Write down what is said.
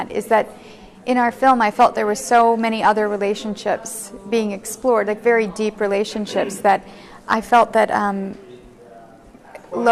is that in our film, I felt there were so many other relationships being explored, like very deep relationships, that I felt that um,